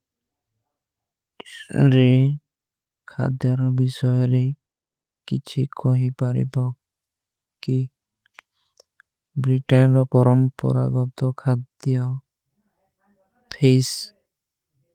ବୃତେରୀ ଖାଦ୍ଯାରୋଂ ଵିଶଵେରେ। କିଛୀ କୋହୀ ପାରେବା କି ବୃତେରୀ ପରମ୍ପୁରା ଗବ୍ଦୋ। ଖାଦ୍ଯା ଫିସ